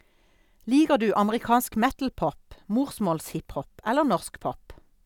Liker du amerikansk metal-pop, morsmåls-hip-hop eller norsk pop?